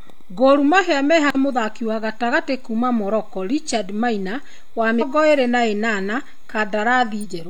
Gor Mahia mehakuhĩ mũthaki wa gatagatĩ kuma Morocco Richard Maina wa mĩrongo ĩrĩ na ĩnana kandarathi njerũ.